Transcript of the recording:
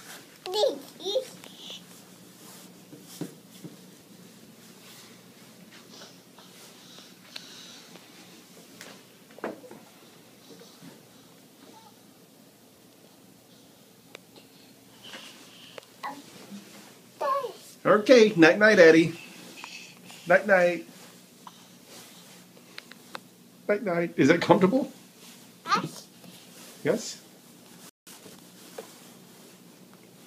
Okay, night night, Addi. Night night. Night night. Is that comfortable? Yes. Yes?